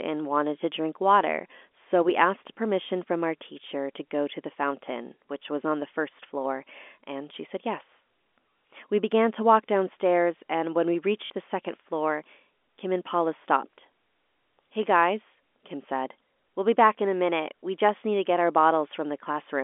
and wanted to drink water, so we asked permission from our teacher to go to the fountain, which was on the first floor, and she said yes. We began to walk downstairs, and when we reached the second floor, Kim and Paula stopped. Hey guys, Kim said. We'll be back in a minute. We just need to get our bottles from the classroom.